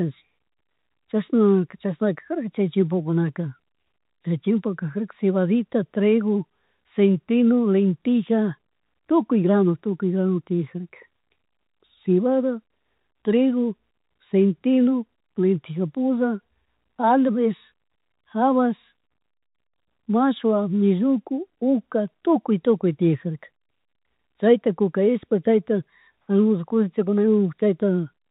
chashna, chashna kajarka chay tiempokunaka chay timepo kajarka cebadita tirigo centeno lenteja tukuy grano, tukuy grano tiyajarka cebada, trigo, centeno, lenteja pulla, alves, jabas, mashua, melloco, oca tukuy tukuy tiyakarka chayta kukayashpa chayta almollokullichakunawan chayta